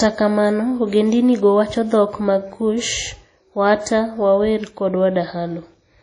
kamano, ogendinigo wacho dhok mag Kush: Waata, Waawer, kod Wadahalo.